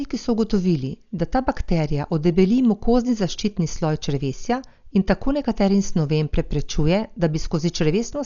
so ugotovili, da ta bakterija odebeli mukozni zaščitni sloj črevesja in tako nekaterim snovem preprečuje, da bi skozi črevesno